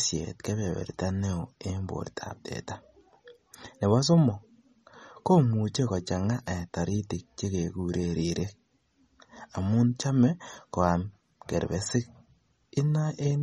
kerpesiet kebeberta neo eng bortab teta. Nebo somok komuche kochanga taritik che keguren ririk amun chame koam kerpesik. Inao